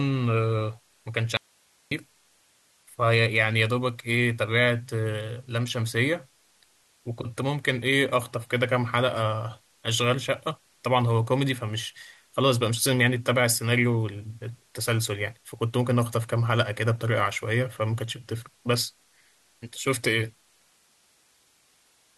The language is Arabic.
آه، ما كانش كتير فيعني يا دوبك ايه تابعت آه، لام شمسية وكنت ممكن ايه اخطف كده كام حلقة اشغال شقة طبعا هو كوميدي فمش خلاص بقى مش لازم يعني تتابع السيناريو والتسلسل يعني فكنت ممكن اخطف كام حلقة كده بطريقة عشوائية فما كانتش بتفرق بس انت شفت ايه